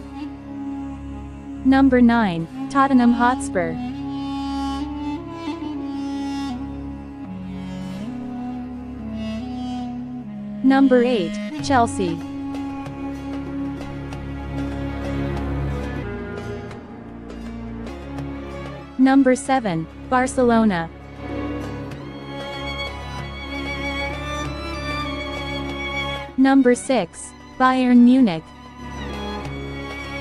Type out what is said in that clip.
Number 9, Tottenham Hotspur. Number 8, Chelsea. Number 7, Barcelona. Number 6. Bayern Munich.